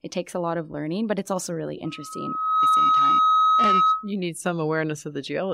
it takes a lot of learning, but it's also really interesting at the same time. And you need some awareness of the geology